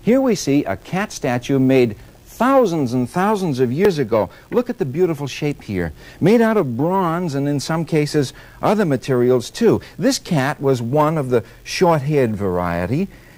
Here we see a cat statue made thousands and thousands of years ago. Look at the beautiful shape here, made out of bronze and in some cases other materials too. This cat was one of the short-haired variety,